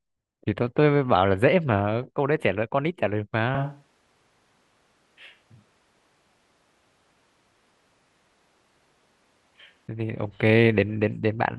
thì tôi tôi mới bảo là dễ mà câu đấy trả lời con nít trả lời mà Thế thì ok đến đến đến bạn